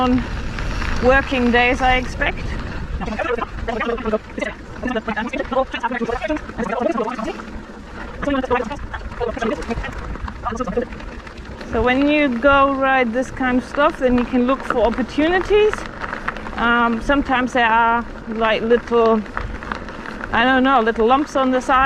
on working days, I expect. So when you go ride this kind of stuff, then you can look for opportunities. Um, sometimes there are like little, I don't know, little lumps on the side